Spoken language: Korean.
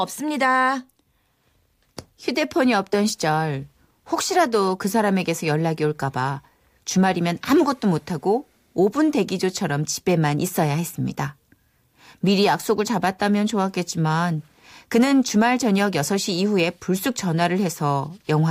없습니다. 휴대폰이 없던 시절 혹시라도 그 사람에게서 연락이 올까봐 주말이면 아무것도 못하고 5분 대기조처럼 집에만 있어야 했습니다. 미리 약속을 잡았다면 좋았겠지만 그는 주말 저녁 6시 이후에 불쑥 전화를 해서 영화를